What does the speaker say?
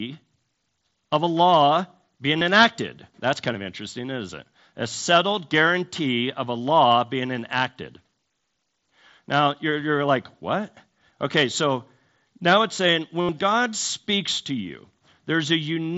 of a law being enacted. That's kind of interesting, isn't it? A settled guarantee of a law being enacted. Now, you're, you're like, what? Okay, so now it's saying when God speaks to you, there's a